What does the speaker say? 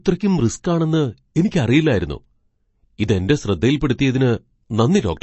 ഇത്രക്കും risk ആണെന്ന് എനിക്ക് അറിയില്ലായിരുന്നു. ഇത് എന്റെ ശ്രദ്ധയിൽപ്പെടുത്തിയതിന് നന്ദി, ഡോക്ടർ.